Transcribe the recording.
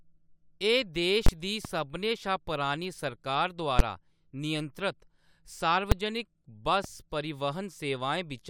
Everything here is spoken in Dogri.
एह्‌‌ देश दी सभनें शा पुरानी सरकार द्वारा नियंत्रत सार्वजनिक बस परिवहन सेवाएं बिच्चा